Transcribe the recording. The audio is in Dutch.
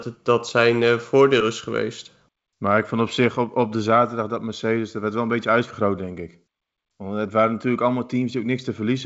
het dat zijn eh, voordeel is geweest. Maar ik vond op zich op, op de zaterdag dat Mercedes, dat werd wel een beetje uitvergroot, denk ik. Want het waren natuurlijk allemaal teams die ook niks te verliezen